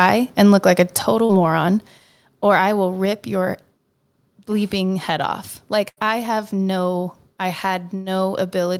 cry and look like a total moron, or I will rip your bleeping head off. Like I have no, I had no ability